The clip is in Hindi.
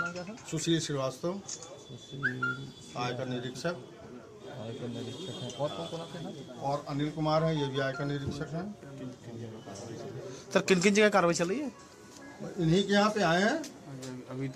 नाम क्या सर सुशील श्रीवास्तव आयकर निरीक्षक आयकर निरीक्षक हैं और कौन कौन आपके साथ और अनिल कुमार हैं ये भी आयकर निरीक्षक हैं सर किन किन जगह कार्रवाई चल रही है इन्हीं के यहाँ पे आए हैं अभी